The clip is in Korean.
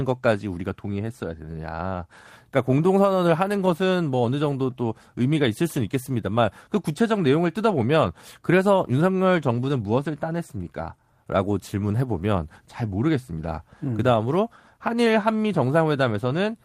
것까지 우리가 동의했어야 되느냐. 그러니까 공동선언을 하는 것은 뭐 어느 정도 또 의미가 있을 수는 있겠습니다만 그 구체적 내용을 뜯어보면 그래서 윤석열 정부는 무엇을 따냈습니까? 라고 질문해 보면 잘 모르겠습니다. 음. 그 다음으로 한일 한미 정상회담에서는